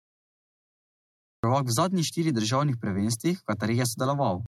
prvak v zadnjih štirih državnih prvenstvih, v katerih je sodeloval.